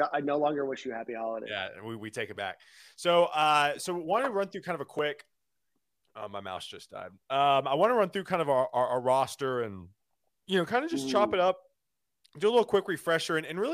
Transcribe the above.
I no longer wish you happy holidays. Yeah, we, we take it back. So uh, so want to run through kind of a quick. Uh, my mouse just died. Um, I want to run through kind of our, our, our roster and you know kind of just Ooh. chop it up, do a little quick refresher, and, and really